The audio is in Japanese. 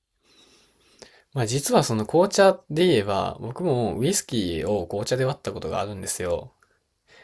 まあ実はその紅茶で言えば、僕もウイスキーを紅茶で割ったことがあるんですよ。